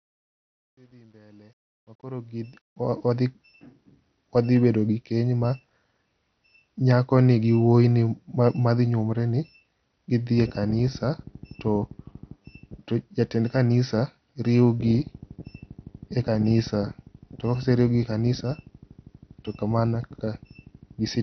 dhi dhi mbele makoro wadhibedo gi keny ma nyako ni gi wuoi ni madhi nyuomone ni gidhiye kanisa to jatend kanisa riwo gi e kanisa to koseriw gi e kanisa to kamano e kaka